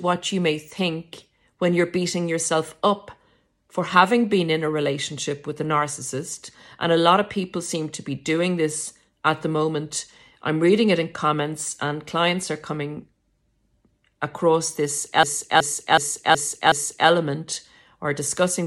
what you may think when you're beating yourself up for having been in a relationship with a narcissist and a lot of people seem to be doing this at the moment i'm reading it in comments and clients are coming across this element or discussing